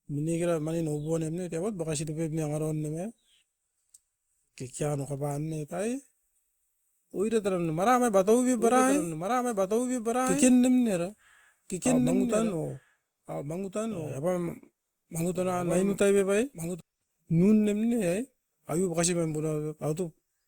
minikera mangin o puponem noit evat bakasit o pep nia uara uan nem ia, kekian okapan ne oit ai. Oira taran da maraua batoivi bara e, kikin num nera a mangutan o. E apam mangutan nan ainu tai pep ai? Nun nem ne, aveu bakasi baim punan to autup,